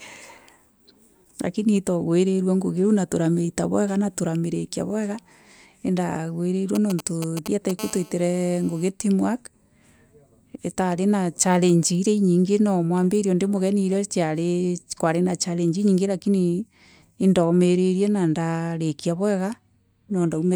rakini nitwaagwirirue ngugi iiu na turamiita bwega na turamiriikia bwega. indaaguriruo nuntu tia itwatire ngugi teamwork itaari na challenge iria nyinge no mwambirio ndi mugeni iro ciari kwari na challenge inyinge lakini indomiiririe na ndaarikia bwega no